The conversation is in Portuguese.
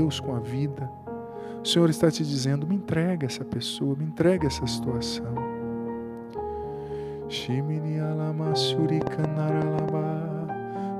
Deus, com a vida. O Senhor está te dizendo: me entrega essa pessoa, me entrega essa situação. Shimini alama surikanaralaba,